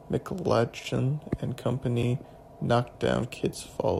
McLachlan and Company "knock down" kits followed.